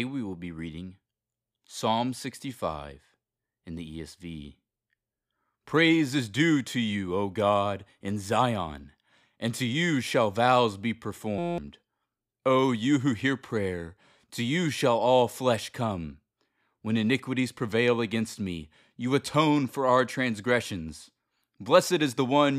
we will be reading Psalm 65 in the ESV. Praise is due to you, O God, in Zion, and to you shall vows be performed. O you who hear prayer, to you shall all flesh come. When iniquities prevail against me, you atone for our transgressions. Blessed is the one